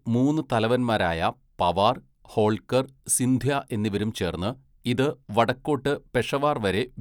മൂന്ന് തലവൻമാരായ പവാർ, ഹോൾക്കർ, സിന്ധ്യ എന്നിവരും ചേർന്ന് ഇത് വടക്കോട്ട് പെഷവാർ വരെ